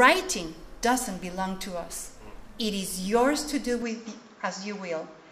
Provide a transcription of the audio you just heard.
writing doesn't belong to us. It is yours to do with as you will.